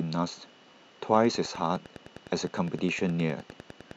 gymnast twice as hard as the competition neared